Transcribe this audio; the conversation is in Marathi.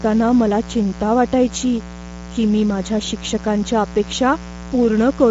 असताना मला चिंता वाटायची की मी माझ्या शिक्षकांच्या अपेक्षा पूर्ण करू